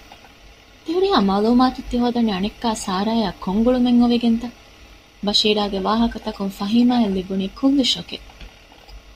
ތިހުރިހާ މަޢްލޫމާތު ތިހޯދަނީ އަނެއްކާ ސަރާއާ ކޮން ގުޅުމެއް އޮވެގެންތަ؟ ބަޝީރާގެ ވާހަކަތަކުން ފަހީމާއަށް ލިބުނީ ކުއްލި ޝޮކެއް